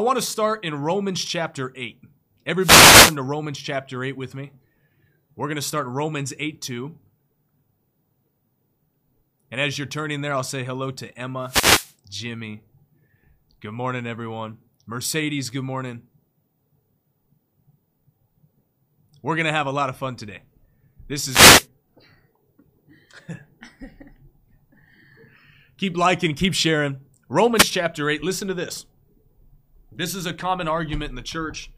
want to start in Romans chapter 8. Everybody turn to Romans chapter 8 with me. We're going to start Romans 8 2. And as you're turning there, I'll say hello to Emma, Jimmy. Good morning, everyone. Mercedes, good morning. We're going to have a lot of fun today. This is great. Keep liking, keep sharing. Romans chapter 8, listen to this. This is a common argument in the church